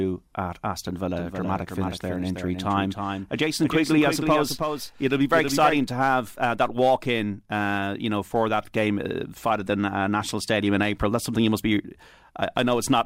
at Aston Villa. Dramatic finish there in injury time. Uh, Jason Quigley, I suppose it'll be very exciting to have uh, that walk in uh, you know, for that game, uh, fight at the uh, National Stadium in April. That's something you must be I, I know it's not